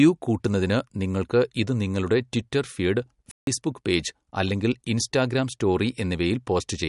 View കൂട്ടുന്നതിന് നിങ്ങൾക്ക് ഇത് നിങ്ങളുടെ ട്വിറ്റർ ഫീഡ്, ഫേസ്ബുക് പേജ് അല്ലെങ്കിൽ ഇൻസ്റ്റാഗ്രാം സ്റ്റോറി എന്നിവയിൽ പോസ്റ്റ് ചെയ്യാം.